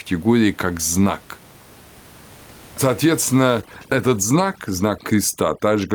категория, как знак. Соответственно, этот знак, знак креста, так же, как и